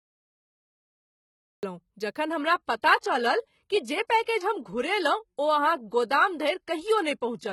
गेलहुँ जखन हमरा पता चलल कि जे पैकेज हम घुरयलहुँ ओ अहाँक गोदाम धरि कहियो नहि पहुँचल!